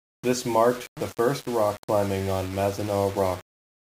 This marked the first rock climbing on Mazinaw Rock.